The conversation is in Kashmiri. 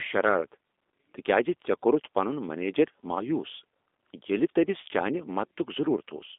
شرارت تکیازِ ژے کورتھ پنن منیجر مایوس ییلِہ تٔمس چانِہ مدتک ضرورت اوس۔